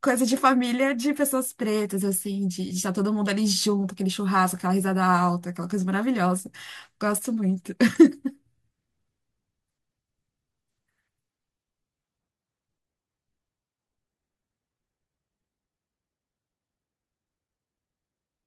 coisa de família de pessoas pretas, assim, de, de estar todo mundo ali junto, aquele churrasco, aquela risada alta, aquela coisa maravilhosa. Gosto muito.